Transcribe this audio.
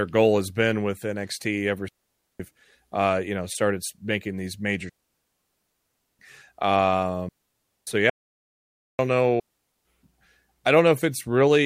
goal has been with NXT ever they've, uh, you know, started making these major Um, so yeah, don't know. I don't know if it's really